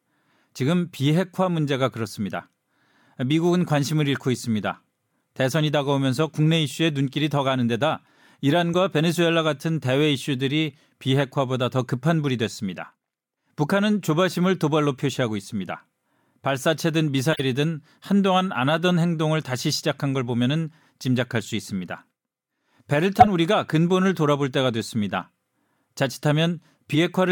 지금 비핵화 문제가 그렇습니다. 미국은 관심을 잃고 있습니다. 대선이 다가오면서 국내 이슈에 눈길이 더 가는 데다 이란과 베네수엘라 같은 대외 이슈들이 비핵화보다 더 급한 불이 됐습니다. 북한은 조바심을 도발로 표시하고 있습니다. 발사체든 미사일이든 한동안 안 하던 행동을 다시 시작한 걸 보면은 짐작할 수 있습니다. 배를 탄 우리가 근본을 돌아볼 때가 됐습니다. 자칫하면 비핵화를